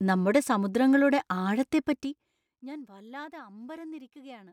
നമ്മുടെ സമുദ്രങ്ങളുടെ ആഴത്തെപ്പറ്റി ഞാൻ വല്ലാതെ അമ്പരന്നിരിക്കുകയാണ്!